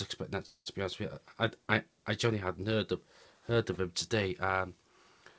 expecting that to be honest with you. I, I, I only hadn't heard of heard of him today. Um,